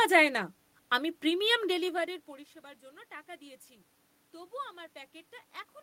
যায় না! আমি প্রিমিয়াম ডেলিভারির পরিষেবার জন্য টাকা দিয়েছি, তবুও আমার প্যাকেটটা এখনো